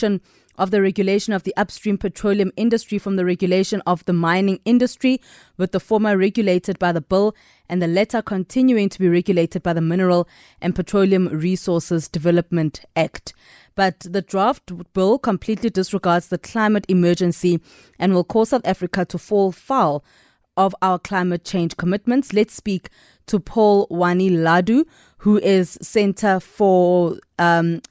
of the regulation of the upstream petroleum industry from the regulation of the mining industry, with the former regulated by the bill and the latter continuing to be regulated by the Mineral and Petroleum Resources Development Act. But the draft bill completely disregards the climate emergency and will cause South Africa to fall foul of our climate change commitments. Let's speak to Paul Wani Lado who is Center for um,